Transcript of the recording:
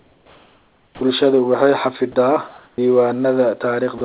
Bulshadu waxay xafisataa diiwaannada taariikhdooda.